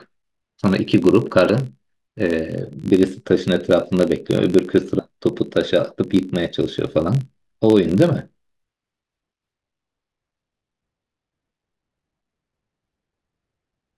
Sonra iki grup karşılıklı. e, birisi taşın etrafında bekliyor. Öbürkü sırayla topu taşa atıp yıkmaya çalışıyor falan. O oyun değil mi?